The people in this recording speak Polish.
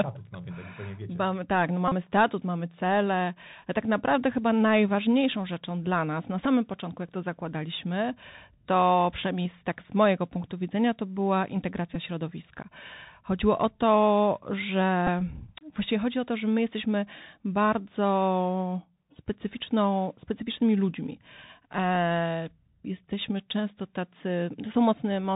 statut, no więc jakby to nie wiecie. Mamy, tak, no mamy statut, mamy cele. Ale tak naprawdę chyba najważniejszą rzeczą dla nas, na samym początku, jak to zakładaliśmy, to przynajmniej tak z mojego punktu widzenia, to była integracja środowiska. Chodziło o to, że właściwie chodzi o to, że my jesteśmy bardzo specyficzną, specyficznymi ludźmi. E, jesteśmy często tacy, to są mocne,